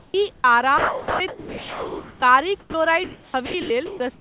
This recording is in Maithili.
ई आराम करैत विष्णुक कारी क्लोराइट छवि लेल प्रसिद्ध